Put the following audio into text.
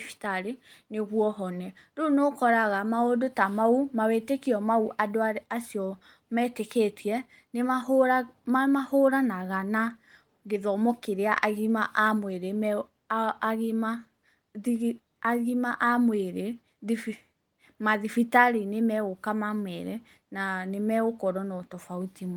thibitarĩ nĩguo ũhone. Rĩu nĩ ũkoraga maũndũ ta mau, mawĩtĩkio mau andũ acio metĩkĩtie nĩ mahũranaga na gĩthomo kĩrĩa agima a mwĩrĩ mathibitarĩ-inĩ megũka mamere na nĩmegũkorwo na tofauti